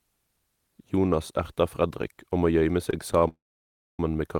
Jonas ertar Fredrik, og må gøyme seg saman med